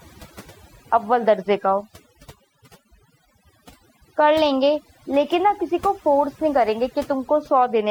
अव्वल दर्जे का हो कर लेंगे लेकिन ना किसी को फोर्स नहीं करेंगे कि तुमको सौ देने